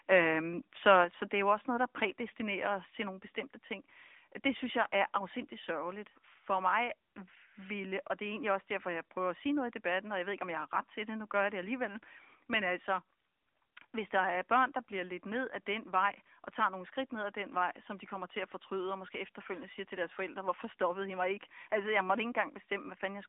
Øh, så, så det er jo også noget, der prædestinerer os til nogle bestemte ting. Det synes jeg er afsindigt sørgeligt. For mig ville, og det er egentlig også derfor, jeg prøver at sige noget i debatten, og jeg ved ikke, om jeg har ret til det, nu gør jeg det alligevel, men altså, hvis der er børn, der bliver lidt ned af den vej, og tager nogle skridt ned ad den vej, som de kommer til at fortryde, og måske efterfølgende siger til deres forældre, hvorfor stoppede I mig ikke? Altså, jeg måtte ikke engang bestemme, hvad fanden jeg